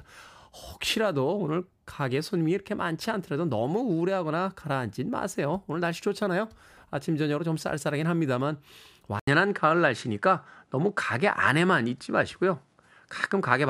혹시라도 오늘 가게 손님이 이렇게 많지 않더라도 너무 우울해하거나 가라앉진 마세요. 오늘 날씨 좋잖아요. 아침 저녁으로 좀 쌀쌀하긴 합니다만 완연한 가을 날씨니까 너무 가게 안에만 있지 마시고요. 가끔 가게